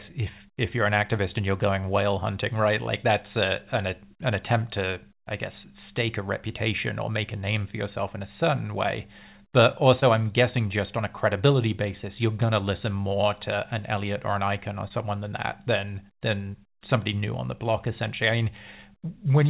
if if you're an activist and you're going whale hunting, right, like that's a, an a, an attempt to, I guess, stake a reputation or make a name for yourself in a certain way. But also, I'm guessing just on a credibility basis, you're gonna listen more to an Elliott or an Icahn or someone than that than than somebody new on the block. Essentially, I mean, when